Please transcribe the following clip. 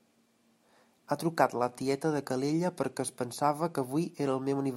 Ha trucat la tieta de Calella perquè es pensava que avui era el meu